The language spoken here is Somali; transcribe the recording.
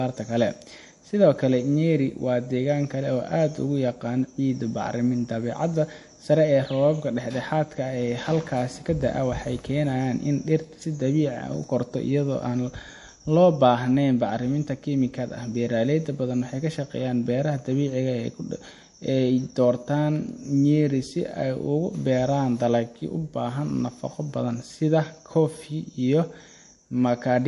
khudaarta kale. Sidoo kale, Nyeri waa deegaan kale oo aad loogu yaqaan ciid bacrin ah. Dabeecadda sare iyo roobka dhexdhexaadka ah ee halkaas ka da’a, wuxuu keenaa in dhirta si dabiici ah u korto iyadoo aan loo baahnayn bacriminta kiimikada ah. Beeraley badan oo ka shaqeeya beeraha dabiiciga ah ayaa doorta Nyeri si ay ugu beeraan dalagyo u baahan nafaqo badan sida coffee iyo